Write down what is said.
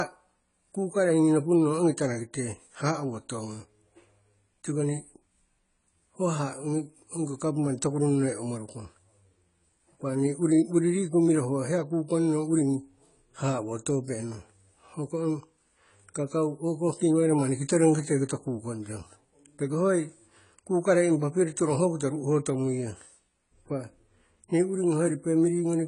kukarei ni ngi nopung nong, ongi tanakite haha'a wo togung. tiko ni ho haha'a ong ngi, ong ngi ko gavman toku runni noi omorukong. Impa ni uri uri riku miro ho hiya kukon nong uri ngi haha'a wo topenong. Hoko ong kakau o'oko kinowarei manni kitorino kite koto kukong yong, roki hoi kukarei impa piro turong ho koto ru'uho tomuiyong. Impa ni uri ngi hoyori femili ngonikong,